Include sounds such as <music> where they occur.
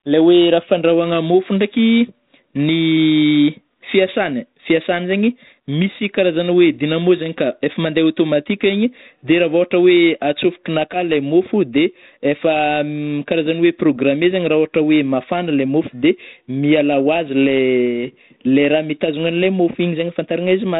Le oe rah fandrahoagna môfo ndraiky <hesitation> ny <hesitation> fiasany ai- fiasagny zegny misy karazana hoe dynamozeny ka, efa mandeha automatika igny de rah vô ôhatra oe atsôfotronà akà le môfo de <hesitation> efa <hesitation> karazagny hoe programmer zegny rah ôhatra oe mafana le môfo de miala oazy le <hesitation> le ra mitazogno anle môfo igny zegny ahafantarana hoe izy